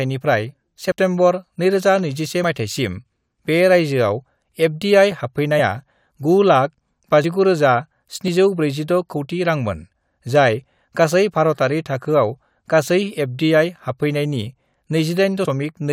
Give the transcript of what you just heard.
मायथाइनिफ्राय September 2021 मायथाइसिम, बे रायजोआव एफ.डि.आइ. हाबफैनाया 9,59,746 कौटि रांमोन, जाय गासै-भारतारि थाखोआव गासै एफ.डि.आइ. हाबफैनायनि 28.2